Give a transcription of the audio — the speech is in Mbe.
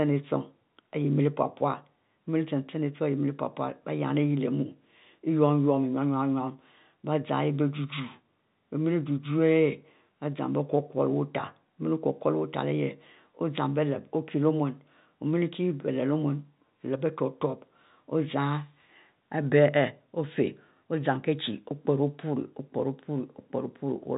nchong ihieh mile plu-pluie, mabe chin-chin nchong ari mile plu-pule oyenni ihieh leh mon ilumu-lumu innu innu bie zan bie gieh-gieh miele gieh-gieh ihieh bie zan bie qur-qur leh wutele mie qur-qur leh wutele ozan bie lep okieh bie lep leh omu bie tub-tub zan aribie ihieh ofie ozan kichie opire